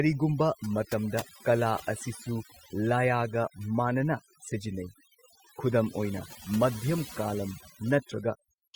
ꯀꯔꯤꯒꯨꯝꯕ ꯃꯇꯝꯗ, ꯀꯥꯂꯥ ꯑꯁꯤꯁꯨ ꯂꯥꯌꯥꯒ ꯃꯥꯟꯅꯅ ꯁꯤꯖꯤꯟꯅꯩ, ꯈꯨꯗꯝ ꯑꯣꯏꯅ, ꯃꯙ꯭ꯌꯝ ꯀꯥꯂꯝ ꯅꯠꯇ꯭ꯔꯒ